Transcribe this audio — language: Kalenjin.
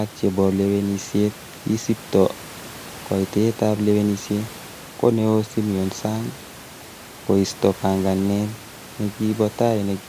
chebo lewenisiet kisipto koitetab lewenisiet, ko neo Simion Sang koisto panganet nekibo tai